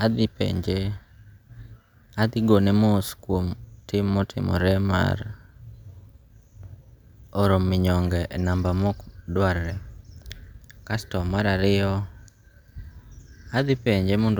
adhi penje adhi gone mos kuom tim motimore mar oro minyonge e namba mok dwar re. Kasto mar ariyo, adhi penje mondo